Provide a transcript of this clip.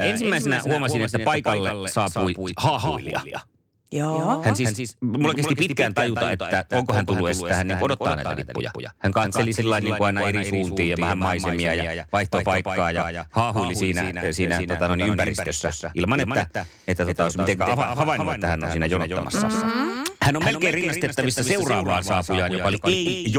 Ö, äh, ensimmäisenä huomasin, että paikalle saapui haahuilija – Joo. Hän siis, mulla kesti pitkään tajuta, että onko hän tullut edes tähän niin odottaa näitä lippuja. Hän katseli sillä niin kuin aina eri suuntiin ja vähän maisemia ja vaihtoi paikkaa ja haahuili siinä, eh, siinä tota noin, niin, ympäristössä ilman, että, että tota, olisi mitenkään havainnut, että hän on siinä jonottamassa. Mm. Hän on melkein rinnastettavissa seuraavaan saapujaan, joka oli